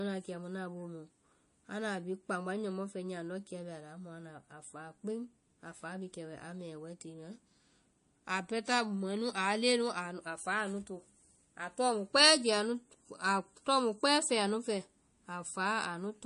nuã kiya mu naã boo mɛɛɔ, anda a bhii kpágba ŋ nyɔmɔ fɛ niyɛ andɔ kiya bɛ a la, amu anda, a faa kpeŋ, a faa bhii kɛ wɛ amɛ wɛɛ tée mɛɛ, a pɛɛ ta mɔɛ nu, aa leŋɛ a fáa aa nu to, a tɔɔ mu kpɛɛ je- a tɔɔ mu kpɛɛ fɛɛ anu fɛ, a fáa aa nu